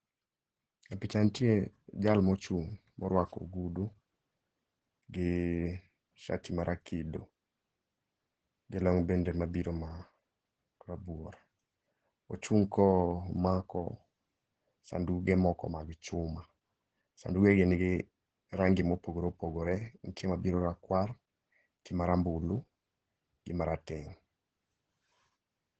E picha ntie jalmochung' morwako ogudu, gi sati marakido, gi long' bende mabiro ma rabuor. Ochung' ka omako sanduge moko mag chuma. Sanduge gi nigi rangi mopogore opogore, nitie mabiro rakwar, nitie marambulu, gi marateng'.